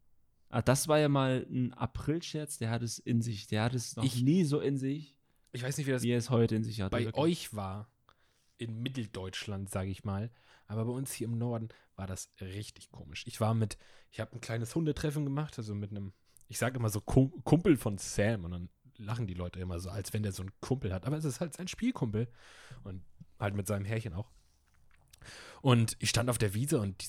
Ah, das war ja mal ein April-Scherz, der hat es in sich. Der hat es noch ich, nie so in sich. Ich weiß nicht, wie das wie er es heute in sich hat. Bei wirklich. euch war in Mitteldeutschland, sage ich mal. Aber bei uns hier im Norden war das richtig komisch. Ich war mit, ich habe ein kleines Hundetreffen gemacht, also mit einem, ich sage immer so Kumpel von Sam und dann lachen die Leute immer so, als wenn der so einen Kumpel hat. Aber es ist halt sein Spielkumpel und halt mit seinem Herrchen auch. Und ich stand auf der Wiese und die